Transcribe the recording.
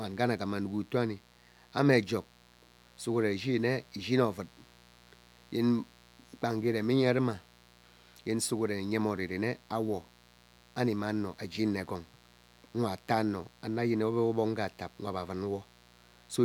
wen see ana ghama anuk utuu ame jog sughmen ishin nne ishini ovuun yenn kpange reminye runwuna yene sughmen enyeme oriri mme awo ami mme ano agee inoo egon awo nwa ataa ano ayani wo ebe wo ogbog agee atap nwe ebe vuuu wo so